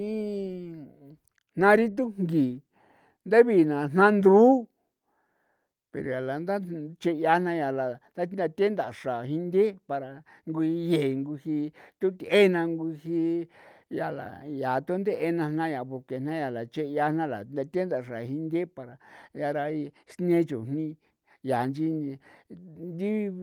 jna ritunkji ndabii na jna ndu pero yaa la ntha che'ia na yaa ja la the ndaxra jinthe para ngunyee ngu yaa dunde'e na jna yaa por qué jna yaa ya che'a nda jna para thi ndaxra jinthe para yaa jine chujni yaa nchi